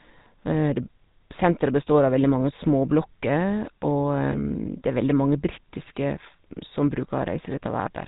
deb Senteret består av veldig mange småblokker, og det er veldig mange britiske f som bruker å reise dit og være der.